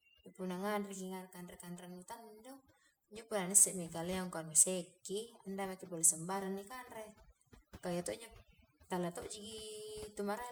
punna ngangreki kanre-kanreang nu tanning do, injo punna ni issemi kalea punna nu sekki, anda maki pole sambarang ni kanre, ka iya to injo tala tu maraeng